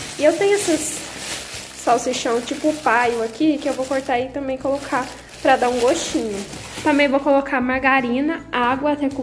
E eu tenho esses salsichão tipo paio aqui, que eu vou cortar e também colocar para dar um gostinho. Também vou colocar margarina, água até